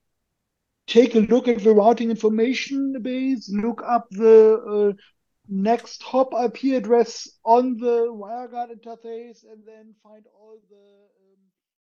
take a look at the routing information base, look up the uh, next hop IP address on the WireGuard interface, and then find all the um,